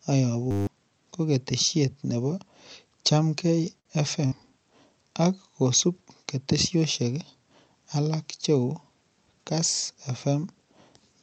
neayobu ko keteshiet nebo chamgei FM ak kosub ketesioshek alak cheu kass FM